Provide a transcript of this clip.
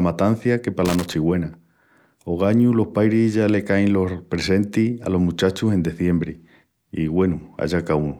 matancia que pala nochigüena. Ogañu los pairis ya le cain los presentis alos muchachus en deziembri i, güenu, allá caúnu.